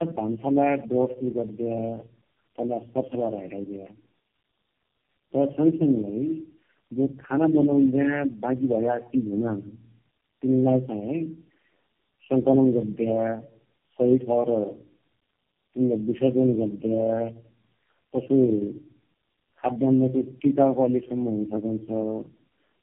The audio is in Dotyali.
भान्सालाई व्यावस्थित गद्या, तैलाइ सरसफाई राखिराख्द्या, तै संगसंगै जो खाना बनुन्ज्या बाँकी रया चिज हुनान् तिनलाई चाही संकलन गद्या, सही ठौर तनरो विषर्जन गद्या । तसोइ खाद्यान्नको टिकाउ कैल सम्म होइ सकुन्छ